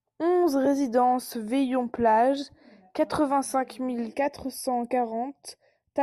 onze résidence Veillon Plage, quatre-vingt-cinq mille quatre cent quarante